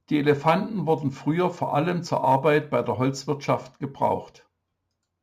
Die Elefanten wurden früher vor allem zur Arbeit bei der Holzwirtschaft gebraucht.